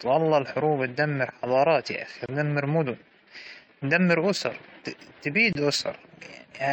الأوبئة، طبعاً الأوبئة الله لا يرجعها، لكن التضخم